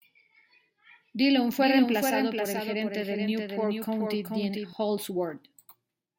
Dillon fue reemplazado por el gerente del Newport County, Dean Holdsworth.